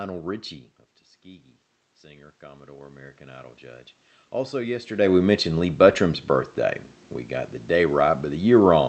Lionel Richie of Tuskegee, singer, Commodore, American Idol judge. Also, yesterday we mentioned Lee Buttram's birthday. We got the day right, but the year wrong.